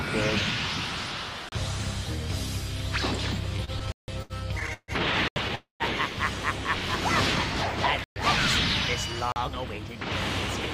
good. At last, this long-awaited